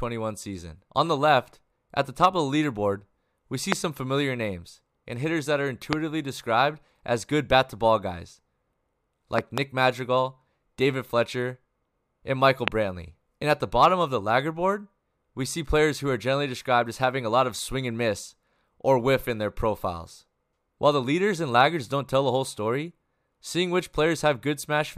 season. On the left, at the top of the leaderboard, we see some familiar names and hitters that are intuitively described as good bat to ball guys, like Nick Madrigal, David Fletcher, and Michael Brantley. And at the bottom of the lagger board, we see players who are generally described as having a lot of swing and miss or whiff in their profiles. While the leaders and laggards don't tell the whole story, seeing which players have good smash